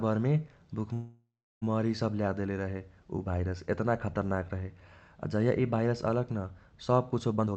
भरमे भूखमरी सब ल्यादेले रहे उ भाईरस एतना खतरनाक रहे । आ जाहिया इ भाईरस अलक न सब कुछो बन्द होगेल